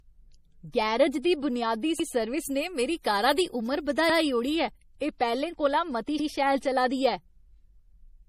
Garage दी बुनियादी service ने मेरी कारा दी उमर बधाई ओड़ी ऐ, एह् पैह्लें कोला मती शैल चला दी ऐ!